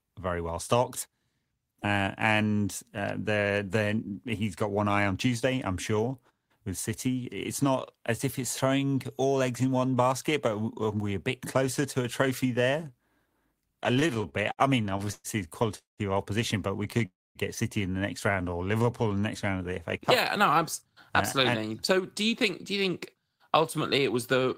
very well stocked. Uh, and uh, they he's got one eye on Tuesday, I'm sure, with City. It's not as if it's throwing all eggs in one basket, but we're a bit closer to a trophy there a little bit. I mean, obviously, the quality of our position, but we could get City in the next round or Liverpool in the next round of the FA Cup. Yeah, no, abs- uh, absolutely. Uh, so, do you think? Do you think ultimately it was the